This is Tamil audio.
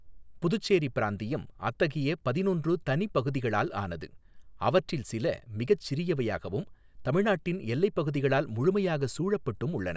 புதுச்சேரி பிராந்தியம் அத்தகைய பதினொன்று தனிப் பகுதிகளால் ஆனது, அவற்றில் சில மிகச் சிறியவையாகவும் தமிழ் நாட்டின் எல்லைப் பகுதிகளால் முழுமையாக சூழப்பட்டும் உள்ளன.